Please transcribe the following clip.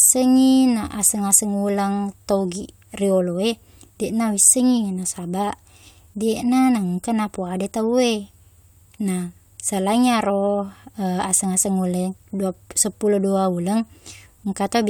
isseng i na aseng-aseng ulang to ogiq riyolo e deqna wisseng i nasabaq deqna engka napoada i tau e nah selaing iyero aseng-aseng uleng duap- seppulo dua uleng engka to